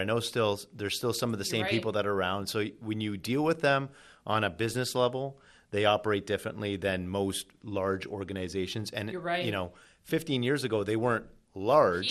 I know still there's still some of the same right. people that are around. So when you deal with them on a business level, they operate differently than most large organizations. And right. you know, 15 years ago they weren't large,